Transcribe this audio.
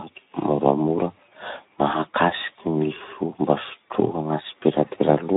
moramora mahakasiky ny fomba fitroha gn'aspirateur